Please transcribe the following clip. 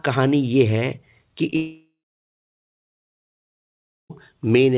कहानी ये है कि मेन